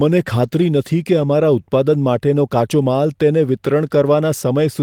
મને ખાતરી નથી કે અમારા ઉત્પાદન માટેનો કાચો માલ તેને વિતરણ કરવાના સમય